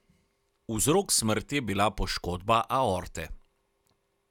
Vzrok smrti je bila poškodba aorte.